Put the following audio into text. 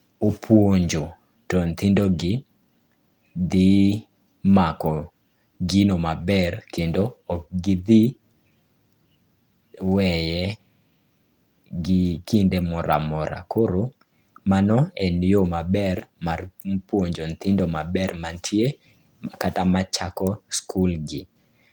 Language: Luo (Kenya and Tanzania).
opuonjo to nyithindo gi dhi mako gino maber kendo ok gidhi weye gi kinde moramora. Koro mano en yo maber mar puonjo nyithindo maber mantie kata machako skul gi.